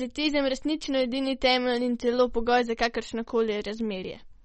parazitizem resnično edini temelj in celo pogoj za kakršnokoli razmerje?